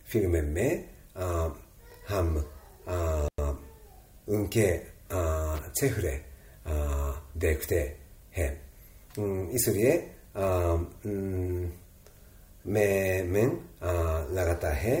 filmen me ham unke chefre uh, dekte he s i 이슬 y e 매면 나갔다